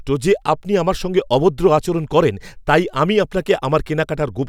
যে আপনি আমার সঙ্গে অভদ্র আচরণ করেন, তাই আমি আপনাকে আমার কেনাকাটার গোপন